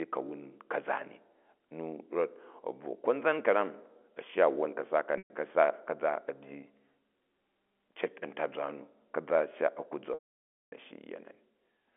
kawu ka̱za ni, rot a̱abuwo konzan ka̱ran a̱ shya a wwon ka̱su kani, ka̱za a̱ byyi cet ta̱zwa nu, ka̱za a̱ shya a̱ ku zop na̱ shyi u̱ yya nani.